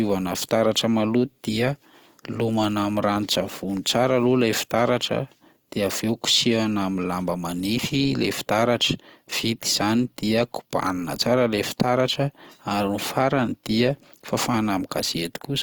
fitaratra maloto dia: lomana amin'ny ranon-tsavony tsara aloha lay fitaratra dia avy eo kosehana amin'ny lamba manify lay fitaratra, vita zany dia kobanina tsara lay fitaratra ary ny farany dia fafana amin'ny gazety kosa